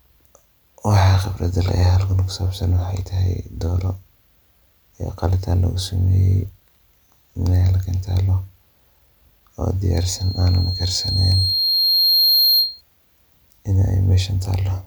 Waxaan qibrad u leeyahay halkan taalo. Waxay tahay dooro oo qalitaan lugusameeyey. Halkan taalo oo diyarsan aanan karsaneen in ay meshan taalo.